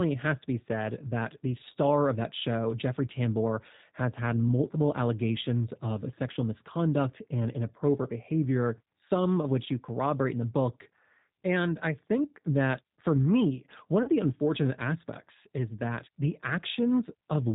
has to be said that the star of that show, Jeffrey Tambor, has had multiple allegations of sexual misconduct and inappropriate behavior, some of which you corroborate in the book. And I think that for me, one the unfortunate aspects is that the actions of